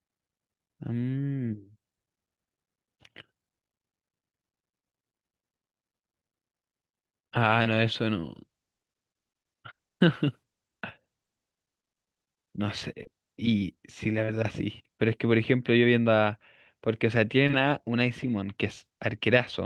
Mm. Ah, no, eso no. No sé. Y sí, la verdad sí. Pero es que, por ejemplo, yo viendo a... Porque, o sea, tienen a Unai Simón, que es arquerazo,